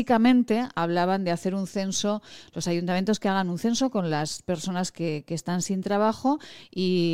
básicamente hablaban de hacer un censo, los ayuntamientos que hagan un censo con las personas que, están sin trabajo y,